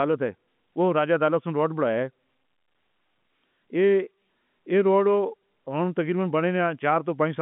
عدالت ہے وہ راجا عدالت روڈ پر آئے۔ یہ یہ روڈ اوں تکریباً چار